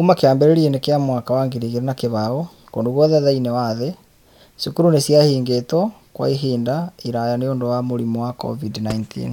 Kuuma kĩambĩrĩria-inĩ kĩa mwaka wa 2020, kũndũ guothe thĩinĩ wa thĩ, cukuru nĩ ciarigĩtwo kwa ihinda iraya nĩ ũndũ wa mũrimũ wa COVID-19.